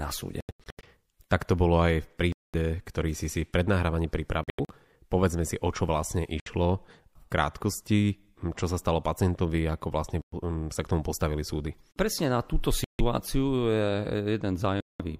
na súde. Tak to bolo aj v prípade, ktorý si si pred nahrávaním pripravil. Povedzme si, o čo vlastne išlo v krátkosti, čo sa stalo pacientovi, ako vlastne hm, sa k tomu postavili súdy. Presne na túto situáciu je jeden zaujímavý